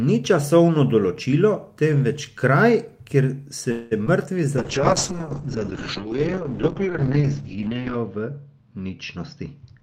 ni časovno določilo, temveč kraj, kjer se mrtvi začasno zadržujejo, dokler ne izginejo v ničnosti.